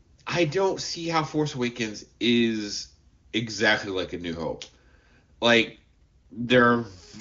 I don't see how Force Awakens is exactly like A New Hope. Like, there are